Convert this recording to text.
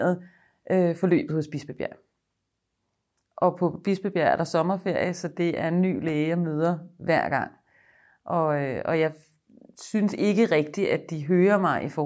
øh, forløbet hos Bispebjerg. Og på Bispebjerg er der sommerferie, så det er en ny læge, jeg møder hver gang. Og, øh, og jeg synes ikke rigtigt, at de hører mig i forhold